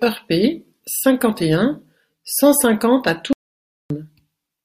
Heurpé, cinquante et un, cent cinquante à Tours-sur-Marne